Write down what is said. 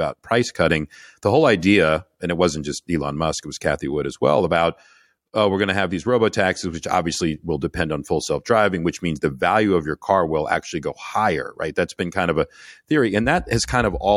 about price cutting. The whole idea, and it wasn't just Elon Musk, it was Cathie Wood as well, about oh, we're going to have these robo taxis, which obviously will depend on full self driving, which means the value of your car will actually go higher, right? That's been kind of a theory. And that has kind of